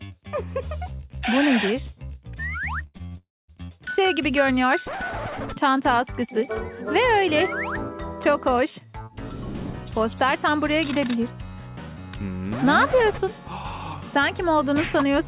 Bu nedir? Şey gibi görünüyor. Çanta askısı. Ve öyle. Çok hoş. Poster, Postersen buraya gidebilir. Hmm. Ne yapıyorsun? Sen kim olduğunu sanıyorsun.